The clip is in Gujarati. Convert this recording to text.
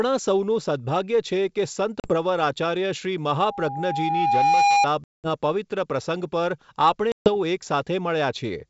સૌનું સદભાગ્ય છે કે સંત પ્રવર આચાર્ય શ્રી મહાપ્રજ્ઞજીની જન્મ શતાબ્દીના પવિત્ર પ્રસંગ પર આપણે સૌ એકસાથે મળ્યા છીએ.